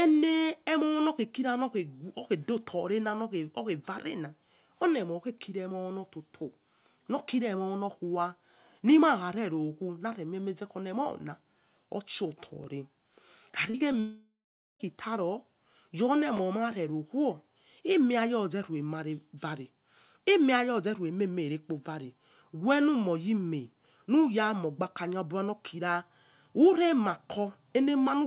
Eme orlemona nokhe do to rey orlemon orghe kici emono toto okiai emo nokhue, nima kha rero khue na kha uve meze olemo na oshi ofo re khaici eme itaro enemo mare so khuo ime laza me mare vare lmeaza rue ememe rekpo vare, wenu mo yieme lumo hagbakakha lokira, urema cor elema